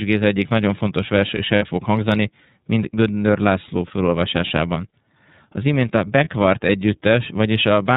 Géza egyik nagyon fontos verse is el fog hangzani, mint Göndör László felolvasásában. Az imént a Bekvart együttes, vagyis a